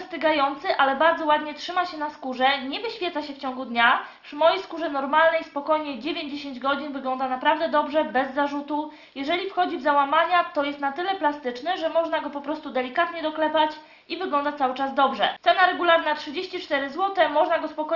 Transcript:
zastygający, ale bardzo ładnie trzyma się na skórze, nie wyświeca się w ciągu dnia. Przy mojej skórze normalnej, spokojnie 9-10 godzin wygląda naprawdę dobrze, bez zarzutu. Jeżeli wchodzi w załamania, to jest na tyle plastyczny, że można go po prostu delikatnie doklepać i wygląda cały czas dobrze. Cena regularna 34 zł, można go spokojnie